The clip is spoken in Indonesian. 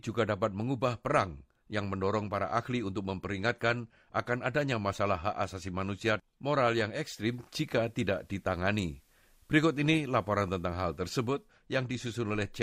juga dapat mengubah perang yang mendorong para ahli untuk memperingatkan akan adanya masalah hak asasi manusia moral yang ekstrim jika tidak ditangani. Berikut ini laporan tentang hal tersebut yang disusun oleh